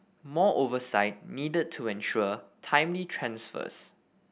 more oversight needed to ensure timely transfers